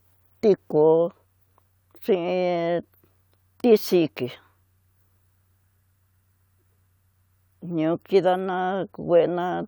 tekóo xin tí xhiki ño kidana kuena